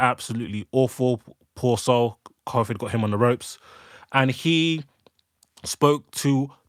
absolutely awful. Poor soul, COVID got him on the ropes, and he spoke to